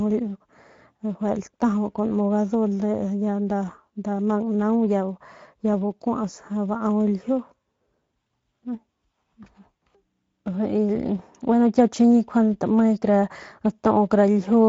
latajau kun mu gadu ya nda mang naung ya bu kuats mjau baau gueno chiñi tame kara natu